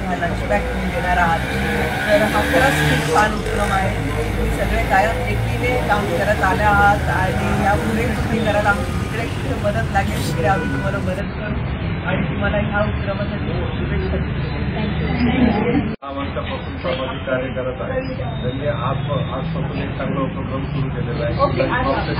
हा lunch pack तुम्ही देणार आहात तर हा खरंच खूप छान उपक्रम आहे तुम्ही सगळे कायम एकटीने काम करत आल्या आहात आणि यापुढे तुम्ही करत आम्ही तिकडे मदत लागेल तिकडे आम्ही तुम्हाला मदत करू आणि तुम्हाला ह्या उपक्रमासाठी शुभेच्छा सामाजिक कार्य करत आहे त्यांनी आज आजपासून एक चांगला उपक्रम सुरू केलेला आहे